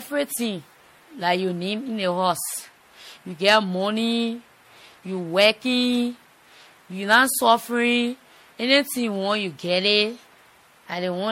everything dah you need in ley house. You geh money, you working, you nah suffering, anything you want you geh it, lah ley one